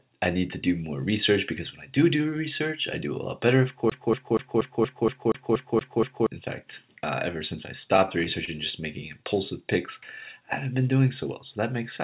I need to do more research because when I do do research, I do a lot better, of course. in fact, uh, ever since I stopped researching, just making impulsive picks, I haven't been doing so well. So that makes